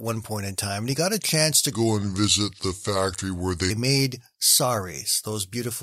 one point in time and he got a chance to go and visit the factory where they made saris, those beautiful